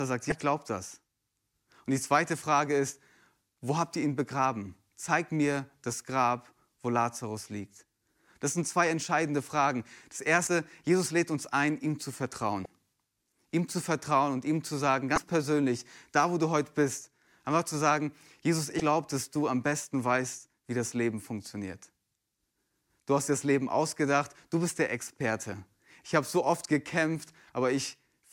sagt, ich glaube das. Und die zweite Frage ist, wo habt ihr ihn begraben? zeig mir das Grab, wo Lazarus liegt. Das sind zwei entscheidende Fragen. Das erste, Jesus lädt uns ein, ihm zu vertrauen. Ihm zu vertrauen und ihm zu sagen, ganz persönlich, da wo du heute bist, einfach zu sagen, Jesus, ich glaube, dass du am besten weißt, wie das Leben funktioniert. Du hast dir das Leben ausgedacht, du bist der Experte. Ich habe so oft gekämpft, aber ich